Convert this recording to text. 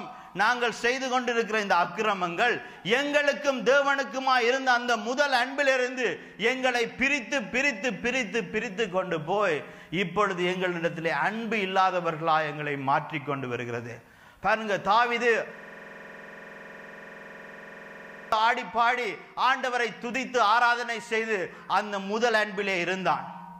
நாங்கள் செய்து கொண்டிருக்கிற இந்த அக்கிரமங்கள் எங்களுக்கும் தேவனுக்குமா இருந்த அந்த முதல் அன்பிலிருந்து எங்களை பிரித்து பிரித்து பிரித்து பிரித்து கொண்டு போய் இப்பொழுது எங்களிடத்திலே அன்பு இல்லாதவர்களா எங்களை மாற்றிக்கொண்டு வருகிறது பாருங்க தாவிது ஆடி பாடி ஆண்டவரை துதித்து ஆராதனை செய்து அந்த முதல் அன்பிலே இருந்தான்